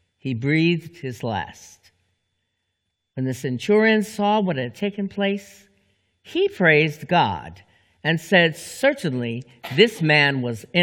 he breathed his last. When the centurion saw what had taken place, he praised God and said, Certainly this man was